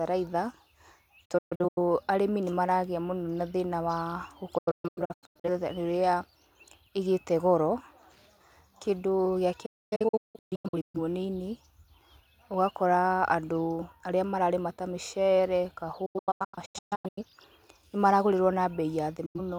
bataraitha, tondũ arĩmi nĩmaragĩa mũno na thĩna wa gũkorwo makĩgũra bataraitha rĩrĩa ĩgĩte goro, kĩndũ gĩa kerĩ nĩgũkũria mũrĩmi mũnini, ũgakora andũ arĩa mararĩma ta mĩcere, kahũa, macani, nĩmaragũrĩrwo na bei ya thĩ mũno,